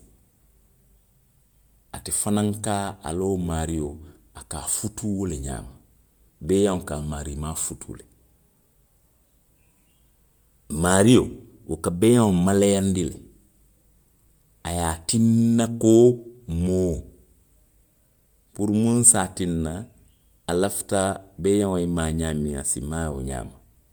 ate fanaŋ ka a la wo maario, a ka a futuu wo le ňaama. Beeyaŋo ka a maariimaa futuu le. Maario, wo ka beeyaŋo malayaandi le, a ye a tinna ko, moo, puru muŋ se a tinna alifita beeyaŋo lye maa ňaamiŋ, a si maa wo ňaama.